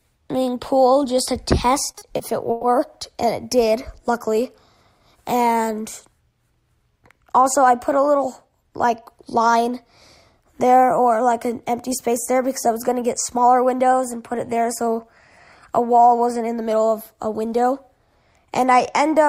pool just to test if it worked, and it did, luckily. And also, I put a little like line there or like an empty space there because I was going to get smaller windows and put it there so a wall wasn't in the middle of a window. And I end